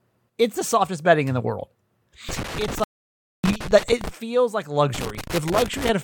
It's the softest bedding in the world. It's you, that it feels like luxury. If luxury had a